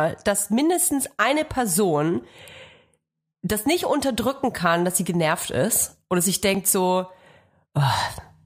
mal, dass mindestens eine Person das nicht unterdrücken kann, dass sie genervt ist oder sich denkt so, oh,